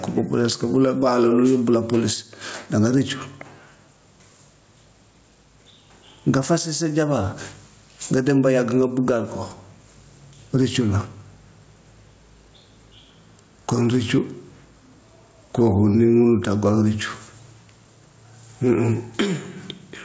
ko, presque bu la baalul yóbbu la pólis danga rëccu. Nga fase sa jabar nga dem ba yàgg nga buggaat ko rëccu la. Kon rëccu kooku munuñu tàggoo ak rëccu.